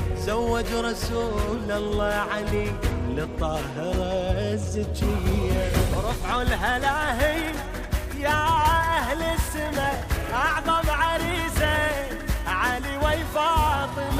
زوج رسول الله علي للطاهرة الزكية رفعوا الهلاهي يا أهل السماء أعظم عريسة علي فاطمة